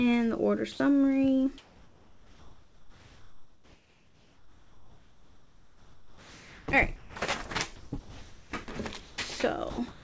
And the order summary. Alright. So.